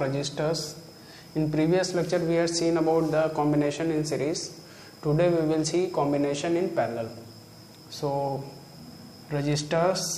resistors. In previous lecture we had seen about the combination in series. Today we will see combination in parallel. So resistors